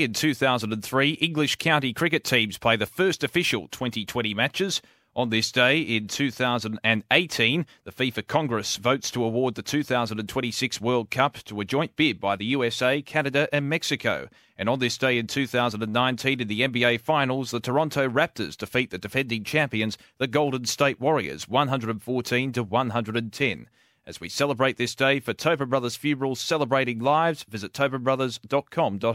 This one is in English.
in 2003, English county cricket teams play the first official Twenty20 matches. On this day in 2018, the FIFA Congress votes to award the 2026 World Cup to a joint bid by the USA, Canada, and Mexico. And on this day in 2019, in the NBA Finals, the Toronto Raptors defeat the defending champions, the Golden State Warriors, 114 to 110. As we celebrate this day for Tobin Brothers Funerals Celebrating Lives, visit tobinbrothers.com.au.